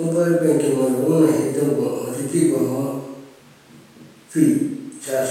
mobile banking ngori owonohihetong titiko ho fee charging